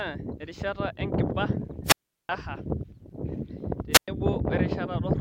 naa erishata enkiba eraha tenebo werishata dorrop